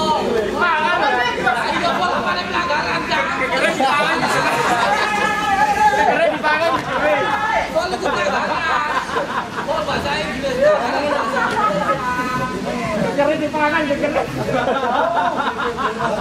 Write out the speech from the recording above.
dipangan jeger.